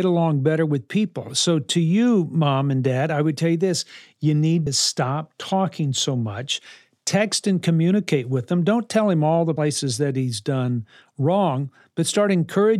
along better with people so to you mom and dad i would tell you this you need to stop talking so much text and communicate with them don't tell him all the places that he's done wrong but start encouraging